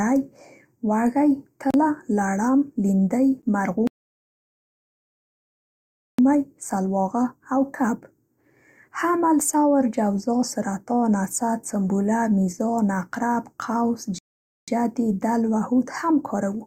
وږی، تله، لړم، لیندۍ، مرغومی، سلواغه، کب. حمل، ثور، جوزا، سرطان، اسد، سنبله، میزان، عقرب، قوس، جدې، دلو، حوت هم کاروو.